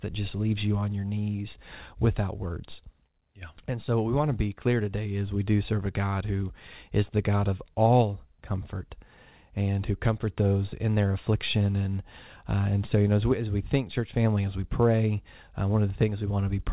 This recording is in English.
that just leaves you on your knees without words? Yeah. And so what we want to be clear today is we do serve a God who is the God of all comfort and who comfort those in their affliction. And uh, and so you know, as we, as we think, church family, as we pray, uh, one of the things we want to be